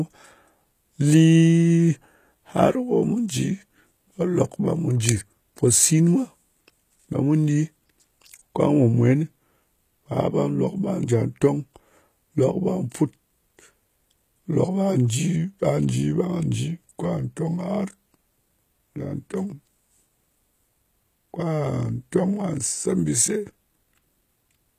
mwa. Līīīīīī, har ko mu ji, ɓe lòk ɓe mu jɨ. Mpòsin mwa, ɓe mun ɗi. Kwa po mwen, ka ɓe lok ɓa njà tong. Lok ɓa put. Lok ɓa ji, ɓa ji, ɓa ji, kwa tong har. Kwa tong, kwa tong kwa se mbìse.